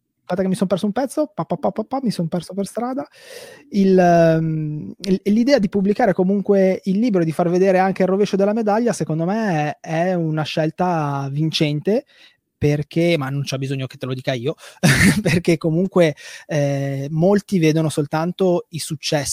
aspetta che mi sono perso un pezzo, pa, pa, pa, mi sono perso per strada. Il, um, il, l'idea di pubblicare comunque il libro e di far vedere anche il rovescio della medaglia, secondo me è, è una scelta vincente perché, ma non c'è bisogno che te lo dica io, perché comunque eh, molti vedono soltanto i successi